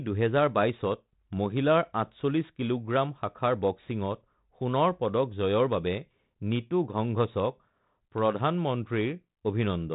২০২২ ত মহিলাৰ ৪৮ কিলোগ্ৰাম শাখাৰ বক্সিংত সোণৰ পদক জয়ৰ বাবে নীতু ঘংঘছক প্ৰধানমন্ত্ৰীৰ অভিনন্দন